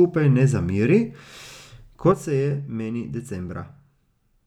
skupaj ne zameri, kot se je meni decembra.